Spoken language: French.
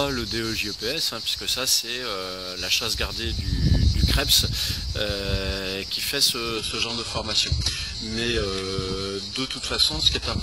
le DEJEPS, hein, puisque ça c'est la chasse gardée du, Krebs qui fait ce, genre de formation. Mais de toute façon, ce qui est